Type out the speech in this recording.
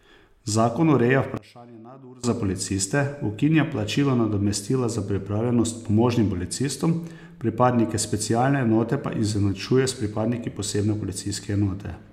Zakon ureja vprašanje nadur za policiste, ukinja plačilo nadomestila za pripravljenost pomožnim policistom, pripadnike specialne enote pa izenačuje s pripadniki posebne policijske enote.